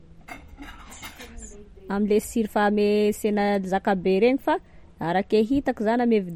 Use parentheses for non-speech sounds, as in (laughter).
(hesitation) amle surfa- me sena zakabe reny, fa arake hitako zany ame